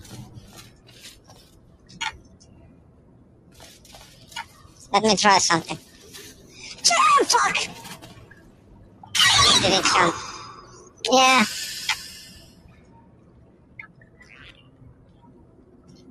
Let me try something. Yeah, fuck! Didn't jump. Yeah.